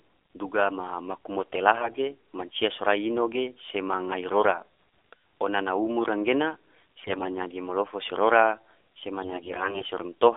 duga ma maku mote laha ge mansia sorai ino ge sema ngai rora, ona na umur gena sema yagi ma lofo se rora, sema yagi range se matoha,